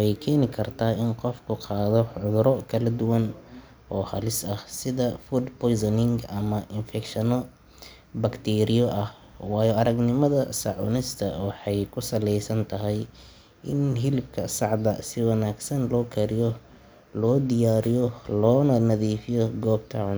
keeni kartaa in qofku qaado cudurro kala duwan oo halis ah, sida food poisoning ama infekshanno bakteeriyo ah. Wayo-aragnimada sac-cunista waxay ku saleysan tahay in hilibka sacda si wanaagsan loo kariyo, loo diyaariyo, loona nadiifiyo goobta